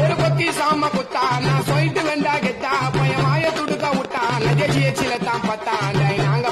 ஒரு கொத்தி சாம குத்தா நான் சொல்லிட்டு வேண்டா கெத்தா பையன் வாய துடுக்க விட்டா நஜிய சில தான் பத்தா நாங்க